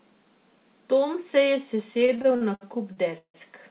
Tom se je sesedel na kup desk.